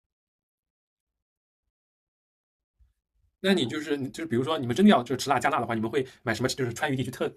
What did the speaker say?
那你就是你就是，比如说你们真的要就是吃辣加辣的话，你们会买什么？就是川渝地区特